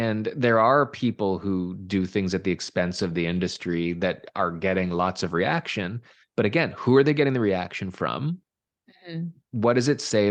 and there are people who do things at the expense of the industry that are getting lots of reaction but again who are they getting the reaction from mm-hmm. what does it say